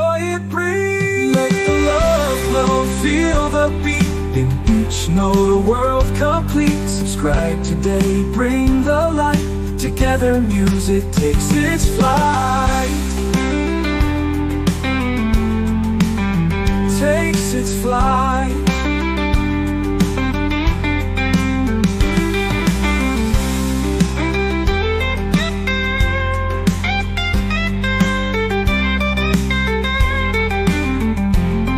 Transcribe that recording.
joy it brings. Let the love flow, feel the beat. In each note world complete. Subscribe today, bring the together music takes its flight Takes its flight